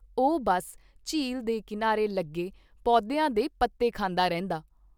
ਓਹ ਬੱਸ ਝੀਲਦੇ ਕਿਨਾਰੇ ਲੱਗੇ ਪੋਦਿਆ ਦੇ ਪੱਤੇ ਖਾਂਦਾ ਰਹਿੰਦਾ।